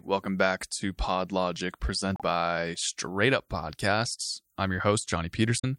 welcome back to Pod Logic presented by Straight Up Podcasts. I'm your host, Johnny Peterson.